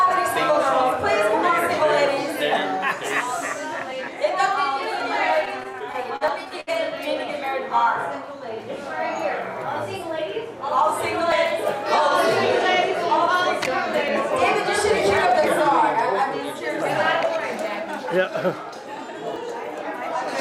Yeah. yeah.